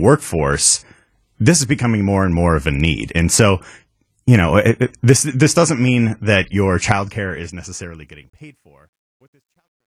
workforce this is becoming more and more of a need. And so you know, it, it, this this doesn't mean that your childcare is necessarily getting paid for. What this childcare